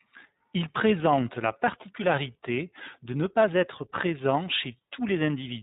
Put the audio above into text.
Il présente la particularité de ne pas être présent chez tous les individus.